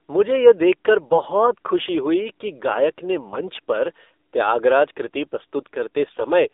मुझे यह देखकर बहुत खुशी हुई कि गायक ने मंच पर त्यागराज कृति प्रस्तुत करते समय